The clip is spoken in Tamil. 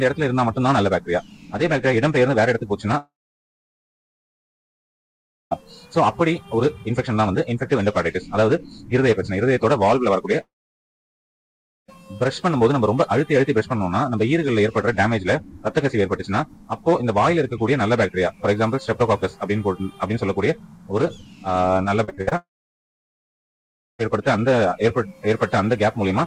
இடத்துல இருந்தால் மட்டும்தான் நல்ல பாக்டீரியா அதே பாக்டீரியா இடம்பெயர்ந்து வேற இடத்துக்கு போச்சுன்னா பண்ணும் ஸோ அப்படி ஒரு இன்ஃபெக்ஷன் தான் வந்து இன்ஃபெக்டிவ் எண்டோபார்டைட்டிஸ் அதாவது இருதய பிரச்சனை இருதயத்தோட வால்வ்ல வரக்கூடிய பிரஷ் பண்ணும்போது நம்ம ரொம்ப அழுத்தி அழுத்தி பிரஷ் பண்ணோம்னா நம்ம ஈரல்ல ஏற்படுற டேமேஜ்ல ரத்த கசிவு ஏற்பட்டுச்சுன்னா அப்போ இந்த வாயில இருக்கக்கூடிய நல்ல பாக்டீரியா ஃபார் எக்ஸாம்பிள் ஸ்டெப்டோகாக்கஸ் அப்படின்னு போட்டு அப்படின்னு சொல்லக்கூடிய ஒரு நல்ல பாக்டீரியா ஏற்படுத்த அந்த ஏற்பட்ட அந்த கேப் மூலியமா